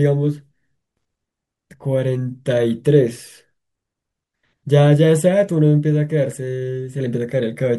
digamos cuarenta y tres Ya, ya a esa edad uno empieza a quedarse, se le empieza a caer el cabello.